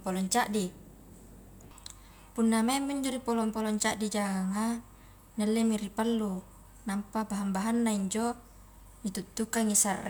polong-polong caddi, punna maingmi injo ni polong-polong caddi janganga nillemi ri pallu nampa bahan-bahanna injo nituttukangi sarre,